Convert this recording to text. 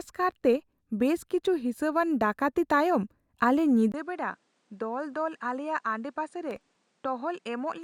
ᱠᱟᱨᱛᱮ ᱵᱮᱥ ᱠᱤᱪᱷᱩ ᱦᱤᱸᱥᱟᱣᱟᱱ ᱰᱟᱹᱠᱟᱹᱛᱤ ᱛᱟᱭᱚᱢ ᱟᱞᱮ ᱧᱤᱫᱟᱹ ᱵᱮᱲᱟ ᱫᱚᱞ ᱫᱚᱞ ᱟᱞᱮᱭᱟᱜ ᱟᱰᱮᱯᱟᱥᱮ ᱨᱮ ᱴᱚᱦᱚᱞ ᱮᱢᱚᱜ